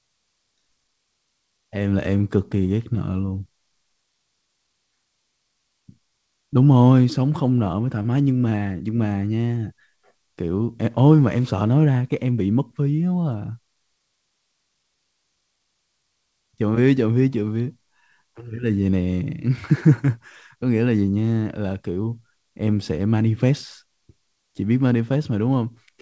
em là em cực kỳ ghét nợ luôn đúng rồi sống không nợ mới thoải mái nhưng mà nhưng mà nha kiểu em, ôi mà em sợ nói ra cái em bị mất phí quá à trộm vía trộm vía trộm vía có nghĩa là gì nè có nghĩa là gì nha là kiểu em sẽ manifest chị biết manifest mà đúng không